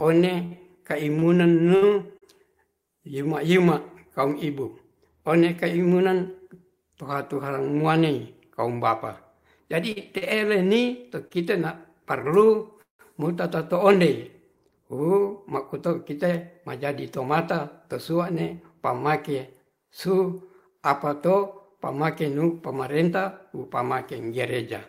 one kaiman nu' yimak-yimak kaom ibu oneh kaimunan tuha-tuharang muanei kaom bapa jadi te'e leni kite nda parlu motatato ondei wuu makuto kite majadi timata to sua'ne pamake su apato pamake nu pamarentah pamake gereja